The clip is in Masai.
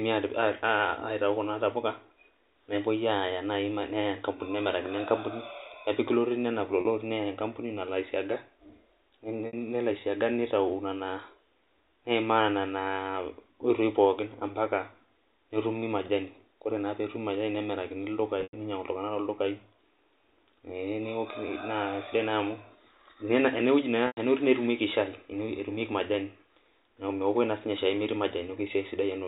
aitayu kuna tapuka nepuoi aaya naaji nkampunini, matejo naaji enkampuni, nepiki lorin, neya nena lorin nkampuni nalo aisiaga, nelo aisiaga nitau nena neimaa nena, oitoi pookin mpaka netumi majani, ore naa pee epiki majani, nitau iltunganak ildukai, nemirakini ildukai, ee naa sidai naa amu, enewueji naa etumieki majani, ene etumieki majani. neeku meokoi naa ninye shai metii majani, esiai sidai ena